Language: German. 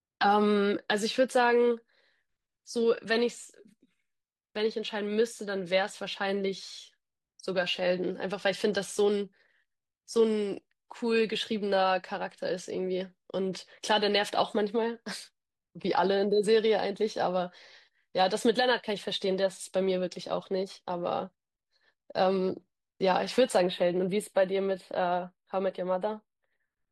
Ähm, also ich würde sagen, so wenn ich's, wenn ich entscheiden müsste, dann wäre es wahrscheinlich sogar Sheldon. Einfach weil ich finde, dass so ein so ein cool geschriebener Charakter ist irgendwie. Und klar, der nervt auch manchmal, wie alle in der Serie eigentlich. Aber ja, das mit Leonard kann ich verstehen, der ist es bei mir wirklich auch nicht. Aber ähm, ja, ich würde sagen Sheldon. Und wie ist es bei dir mit äh, How I Met Your Mother?